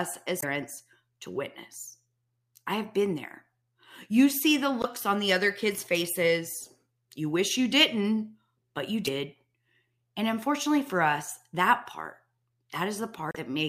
us as parents to witness. I have been there. You see the looks on the other kids' faces. You wish you didn't, but you did. And unfortunately for us, that part, that is the part that